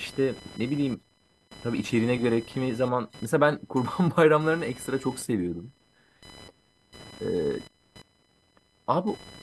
işte ne bileyim Tabii içeriğine göre kimi zaman mesela ben kurban bayramlarını ekstra çok seviyordum. Ee, abi